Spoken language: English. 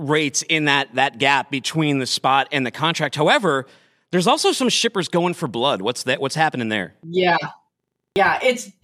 rates in that that gap between the spot and the contract. However, there's also some shippers going for blood. What's that? What's happening there? Yeah, yeah. It's